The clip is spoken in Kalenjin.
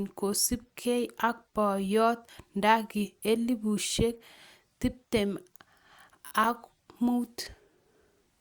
kosupkei ak poyot dangi 2015